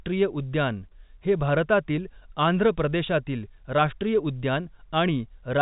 राष्ट्रीय उद्यान हे भारतातील आंध्र प्रदेशातील राष्ट्रीय उद्यान आणि